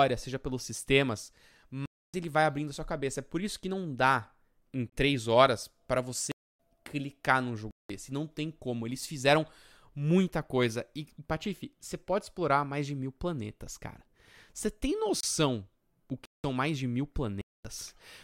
seja pelos sistemas, mais ele vai abrindo a sua cabeça. É por isso que não dá em três horas para você clicar num jogo desse. Não tem como. Eles fizeram muita coisa. E, Patife, você pode explorar mais de mil planetas, cara. Você tem noção o que são mais de mil planetas?